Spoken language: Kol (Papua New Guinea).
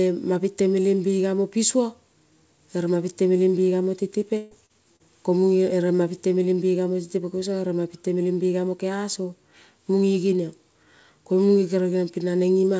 ma pite meleng bega mo pisoa ere ma pite meleng bega mo tetepe ko munge ere ma pite meleng bega mo tetepe kosa ere ma pite meleng bega mo keaso. Munge geniong koing monge kere gempi naneng ima-a